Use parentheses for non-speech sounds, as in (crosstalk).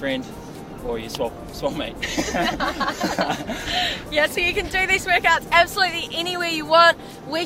friend, or your swap, swap mate. (laughs) yeah, so you can do these workouts absolutely anywhere you want. We